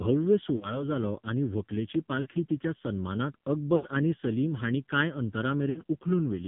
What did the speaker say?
भव्य सुवाळो जालो आनी व्हंकलेची पालखी तिच्या सन्मानाक अकबर आनी सलीम हाणीं कांय अंतरामेरेन उखलून व्हेली.